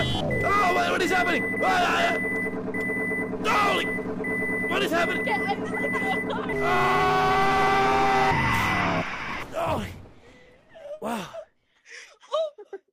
do Oh, what, what is happening? Uh, holy. What is happening? oh. Wow.